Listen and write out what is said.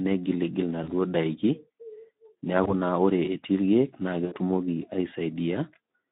negiligil enaduo daa kake ore etii irkeek naa ketumoki aisadia